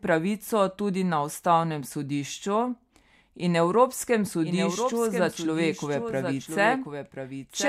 pravico tudi na ustavnem sodišču in Evropskem sodišču za človekove pravice,